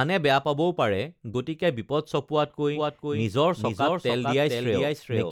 আনে বেয়া পাবও পাৰে গতিকে বিপদ চপোৱাতকৈ নিজৰ চকাত তেল দিয়াই শ্ৰেয়ঃ